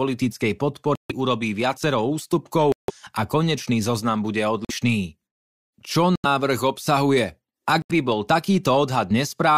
politickej podpory urobí viacero ústupkov a konečný zoznam bude odlišný. Čo návrh obsahuje? Ak by bol takýto odhad nesprávny,